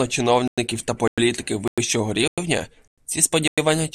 чиновників та політиків вищого рівня, ці сподівання